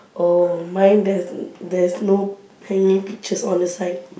oh mine there's there is no hanging pictures on the side